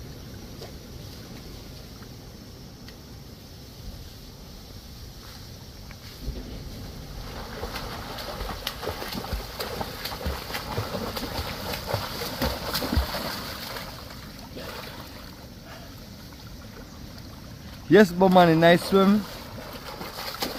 Yes, Bomani, nice swim.